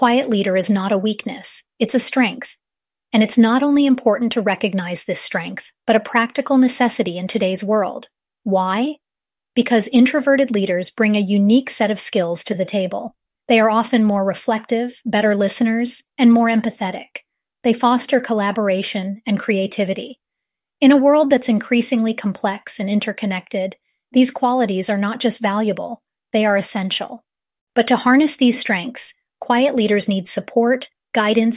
quiet leader is not a weakness, it's a strength. And it's not only important to recognize this strength, but a practical necessity in today's world. Why? Because introverted leaders bring a unique set of skills to the table. They are often more reflective, better listeners, and more empathetic they foster collaboration and creativity. In a world that's increasingly complex and interconnected, these qualities are not just valuable, they are essential. But to harness these strengths, quiet leaders need support, guidance,